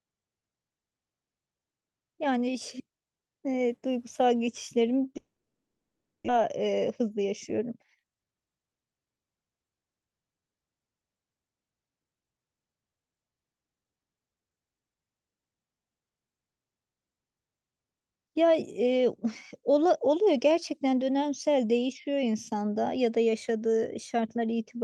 Yani iş- e, duygusal geçişlerim daha e, hızlı yaşıyorum. Ya e, ola- oluyor gerçekten dönemsel değişiyor insanda ya da yaşadığı şartlar